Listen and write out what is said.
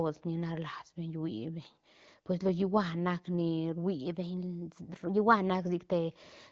cos ni nac rlas beñ hui beñ pues lo hïhuan nac ni ruhui beñ hïhuan nac sic te